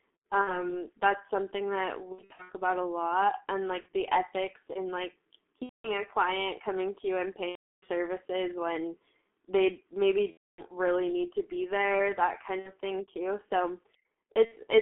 um that's something that we talk about a lot and like the ethics in like keeping a client coming to you and paying services when they maybe really need to be there that kind thing too so it's